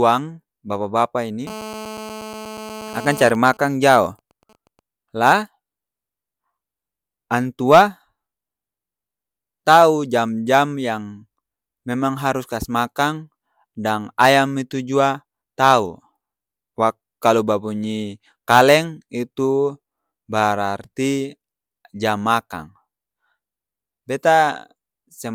tuang, bapa-bapa ini, akang cari makang jao. Lah antua tau jam-jam yang memang harus kas makang dang ayam itu jua tau wak kalo babunyi kaleng itu bararti jam makang. Beta